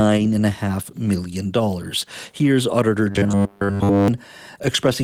$59.5 million. Here's Auditor General Karen Hogan expressing